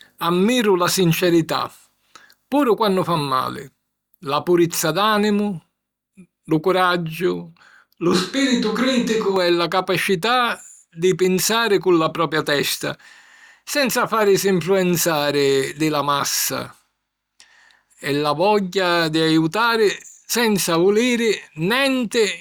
Ammiru la sincerità, puru quannu fa mali, la purizza d'ànimu, lu curaggiu, lu spìritu crìticu e la capacità di pinsari cu la propia testa, senza fàrisi nfluenzari di la massa. E la vogghia di aiutari senza vuliri nenti